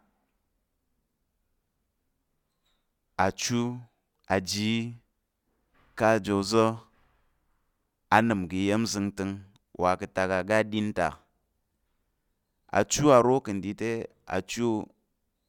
achu aji yi ká̱ aji oza̱ a nəm ngga iya̱m nzəngtəng, wa ka̱ atak oga aɗin ta, achu aro ka̱ n ɗi te achu